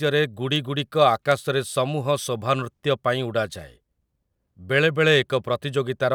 ଗୁଡ଼ିଗୁଡ଼ିକ ଆକାଶରେ ସମୂହ ଶୋଭାନୃତ୍ୟ ପାଇଁ ଉଡ଼ାଯାଏ, ବେଳେବେଳେ ଏକ ପ୍ରତିଯୋଗିତାର